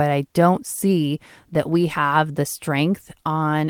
but I don't see that we have the strength on